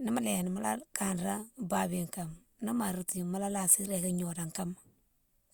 ni mo léni mola kanré babiyone kane ma ni ma rotiyone mola lasi régue gnodone kama